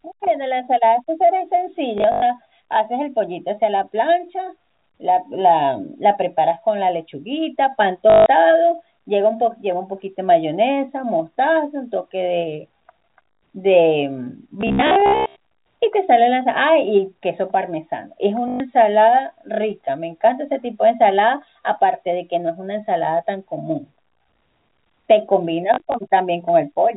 Bueno, la ensalada César es sencilla, o sea, haces el pollito hacia la plancha, la, la- la preparas con la lechuguita, pan tostado, llega un po- lleva un poquito de mayonesa, mostaza, un toque de mm, vinagre y te sale la ensalada. Ah, y queso parmesano. Es una ensalada rica. Me encanta ese tipo de ensalada, aparte de que no es una ensalada tan común. Te combina con- también con el pollo.